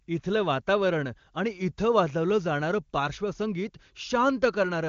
इथलं वातावरण आणि इथं वाजवलं जाणारं पार्श्वसंगीत शांत करणारं